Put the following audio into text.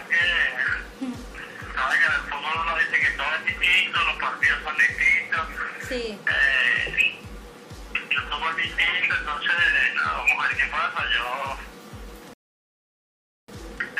que Sabes que en el fútbol uno dice que todo es distinto, los partidos son distintos. Sí. Eh, yo es distinto, entonces vamos a ver qué pasa. Yo